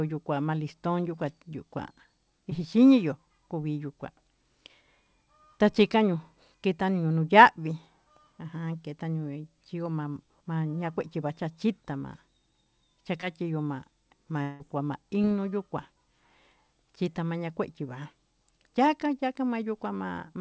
kukama listón, yuka yuu kua yixhixini yuu uviyu kuá tachikañu kinanu nuyavii ha chetañui chió ma'an ma'an, ña'a kuéi machachita ma'a chakachió ma'a mayikua machino'ó yuu kuá chitama macheti va'á yaka yaka mayuka ma'a